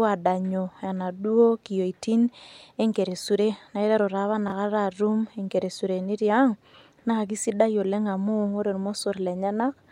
aadanyu enaduo kiyioitin enkeresure. Naiteru taa apa inakata atum nkeresureni tiang' naake sidai oleng' amu ore irmosor lenyenak